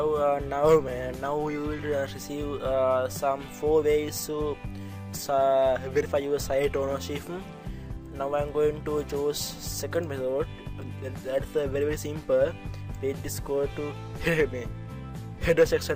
uh, now now you will uh, receive uh, some four ways to verify your site ownership now I'm going to choose second method that's uh, very very simple page go to header section